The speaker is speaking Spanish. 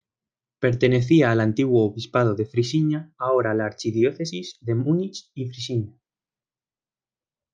Pertenecía al antiguo Obispado de Frisinga, ahora la Archidiócesis de Múnich y Frisinga.